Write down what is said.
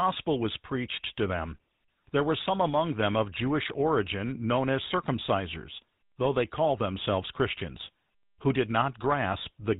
gospel was preached to them, there were some among them of Jewish origin known as circumcisers, though they call themselves Christians, who did not grasp the